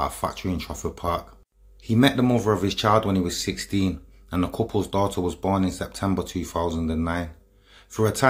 at a factory in Trafford Park. He met the mother of his child when he was 16 and the couple's daughter was born in September 2009. For a time,